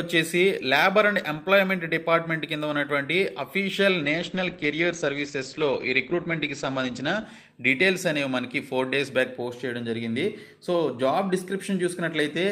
వచ్చేసి labour and employment department కింద ఉన్నటువంటి అఫీషియల్ నేషనల్ కెరియర్ సర్వీసెస్లో ఈ రిక్రూట్మెంట్కి సంబంధించిన డీటెయిల్స్ అనేవి మనకి ఫోర్ డేస్ బ్యాక్ పోస్ట్ చేయడం జరిగింది సో జాబ్ డిస్క్రిప్షన్ చూసుకున్నట్లయితే